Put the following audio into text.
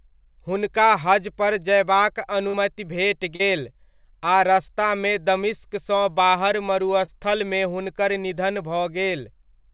हुनका हजपर जयबाक अनुमति भेटि गेल आ रस्तामे दमिश्कसँ बाहर मरुस्थलमे हुनकर निधन भऽ गेल।